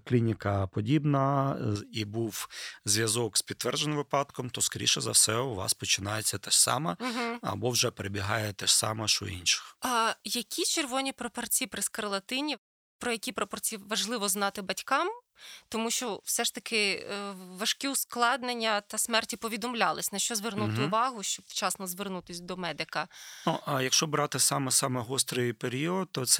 клініка подібна і був зв'язок з підтвердженим випадком, то скоріше за все у вас починається те ж саме, угу. або вже перебігає те ж саме, що інших. А які червоні пропорції при скарлатині про які пропорції важливо знати батькам тому що все ж таки е, важкі ускладнення та смерті повідомлялись на що звернути угу. увагу, щоб вчасно звернутися до медика. Ну а якщо брати саме саме гострий період, то це